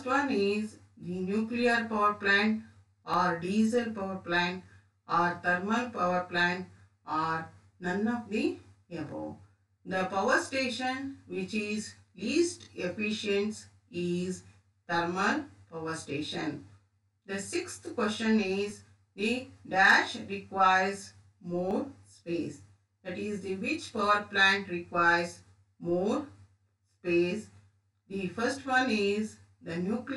one is the nuclear power plant or diesel power plant or thermal power plant or none of the above. The power station which is least efficient is thermal power station. The sixth question is the dash requires more space. That is the which power plant requires more space. The first one is the nuclear